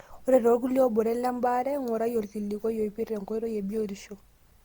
Ore tolkikuai obore lebaare, ngurai olkilikuai oipirta nkoitoi e biotisho.